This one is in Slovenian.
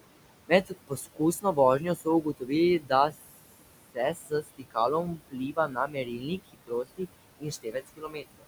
Med poskusno vožnjo so ugotovili, da se s stikalom vpliva na merilnik hitrosti in števec kilometrov.